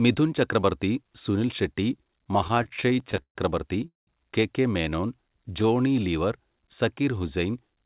Mithun Chakraborty, Sunil Shetty, Mahaakshay Chakraborty, K K Menon, Johnny Lever, Zakir Hussain,